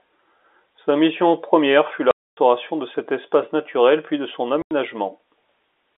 Sa mission première fut la restauration de cet espace naturel puis de son aménagement.